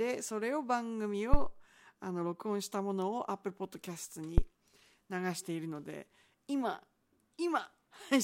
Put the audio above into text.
でそれを番組をあの録音したものをアップルポッドキャストに流しているので今今配